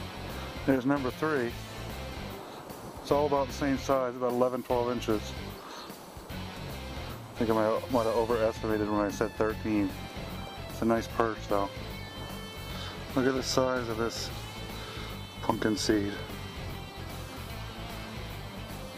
There's number three. It's all about the same size, about 11, 12 inches. I think I might have overestimated when I said 13. It's a nice perch though. Look at the size of this pumpkin seed.